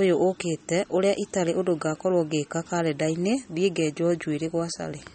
ũyũ ũũkĩte ũrĩa itarĩ ũndũ ngakorwo ngĩka karenda-inĩ thiĩ ngenjwo njuĩrĩ gwa sally